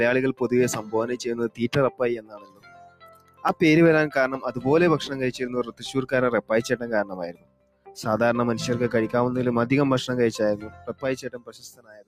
മലയാളികൾ പൊതുവെ സംബോധന ചെയ്യുന്നത് തീറ്റ റപ്പായി എന്നാണല്ലോ ആ പേര് വരാൻ കാരണം അതുപോലെ ഭക്ഷണം കഴിച്ചിരുന്ന തൃശ്ശൂർക്കാരൻ റപ്പായിച്ചേട്ടൻ കാരണമായിരുന്നു സാധാരണ മനുഷ്യർക്ക് കഴിക്കാവുന്നതിലും അധികം ഭക്ഷണം കഴിച്ചായിരുന്നു റപ്പായിച്ചേട്ടൻ പ്രശസ്തനായതും